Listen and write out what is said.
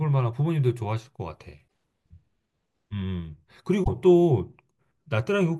볼 만한 부모님도 좋아하실 것 같아. 음. 그리고 또 나트랑이 웃긴